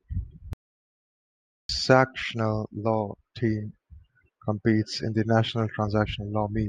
Transactional Law Team competes in the National Transactional Law Meet.